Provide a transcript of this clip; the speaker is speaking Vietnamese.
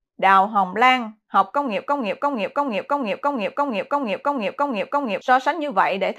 Đào Hồng Lan học công nghiệp So sánh như vậy để